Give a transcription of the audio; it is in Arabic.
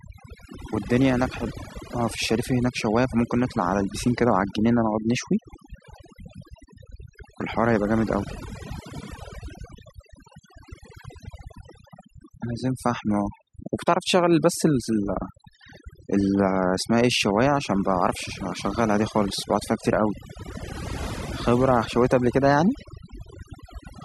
والدنيا هناك حلو اه في الشريف هناك شوايه فممكن نطلع على البيسين كده وعلى الجنينه نقعد نشوي فالحوار هيبقى جامد قوي عايزين فحم اه وبتعرف تشغل بس ال ال ال- اسمها ايه الشوايه عشان بعرفش أش- اشغلها دي خالص بقعد فيها كتير قوي خبره شويت قبل كده يعني